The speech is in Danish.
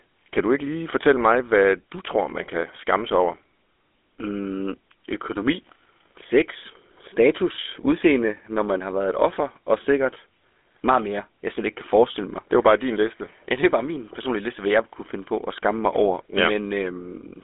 Kan du ikke lige fortælle mig, hvad du tror, man kan skamme sig over? Mm, økonomi, sex, status, udseende, når man har været et offer, og sikkert meget mere, jeg slet ikke kan forestille mig. Det var bare din liste. Ja, det var min personlige liste, hvad jeg kunne finde på at skamme mig over. Ja. Men øh,